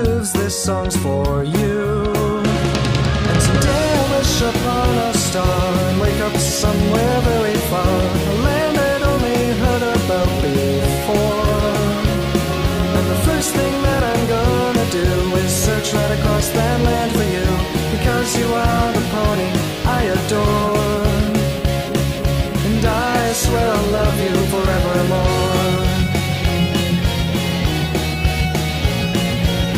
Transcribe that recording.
hooves. this song's for you. And someday I'll wish upon a star and wake up somewhere.